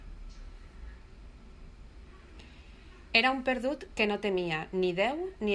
Era un perdut que no temia ni Déu ni